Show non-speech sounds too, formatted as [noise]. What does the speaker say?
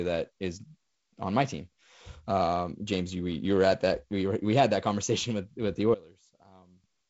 that is on my team. Um, James, you you were at that we were, we had that conversation [laughs] with with the Oilers. Um,